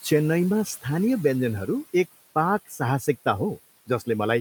चेन्नईमा स्थानीय व्यञ्जनहरू एक पाक साहसिकता हो जसले मलाई